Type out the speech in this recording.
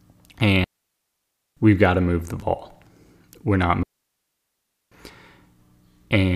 and we've got to move the ball. We're not